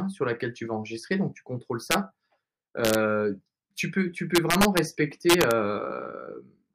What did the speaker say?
sur laquelle tu vas enregistrer. Donc, tu contrôles ça. Euh, tu, peux, tu peux vraiment respecter, euh,